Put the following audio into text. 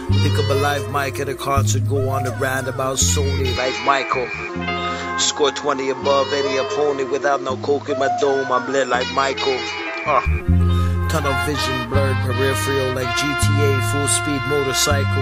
Pick up a live mic at a concert, go on the roundabout Sony like Michael. Score 20 above any opponent without no coke in my dome, I'm lit like Michael. Uh tunnel vision, blurred peripheral like GTA, full speed motorcycles.